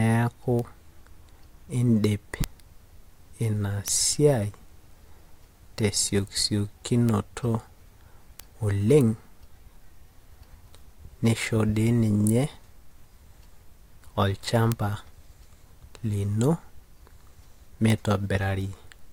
neeku idip inasiai tesiokisiokinoto, oleng' nisho dii ninye olchamba lino mitobirari